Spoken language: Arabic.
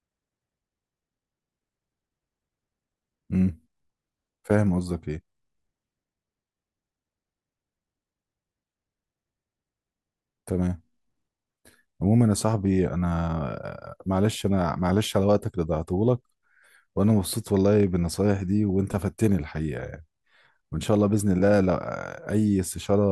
مم. فاهم قصدك ايه تمام عموما يا صاحبي انا معلش انا معلش على وقتك اللي ضيعته لك وانا مبسوط والله بالنصايح دي وانت فدتني الحقيقه يعني وان شاء الله باذن الله لو اي استشاره